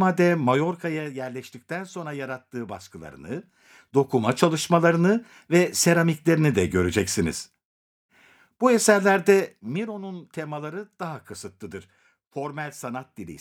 de Mallorca'ya yerleştikten sonra yarattığı baskılarını, dokuma çalışmalarını ve seramiklerini de göreceksiniz. Bu eserlerde Miro'nun temaları daha kısıtlıdır. Formel sanat dili